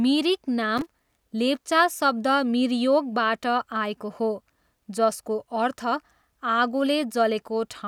मिरिक नाम लेप्चा शब्द मिरयोकबाट आएको हो जसको अर्थ 'आगोले जलेको